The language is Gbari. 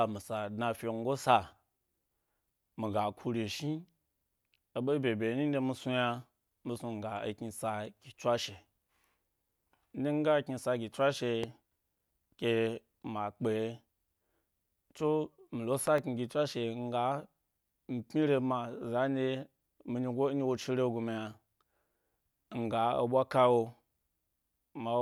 lami sna dna fyengosa, miga ku re shni, eɓe ɓye bye nyi nɗye mi snu yna, misnu miga ekni sa gi twashe nɗye miga ekni sa gi tswashe, ke ma kpe, tso, mi le sa’ kni gi tswashe nga pmyi’re bma zan nɗye-mi nyigo nɗye wo cire gumi yna, nga eɓwa kawo, ma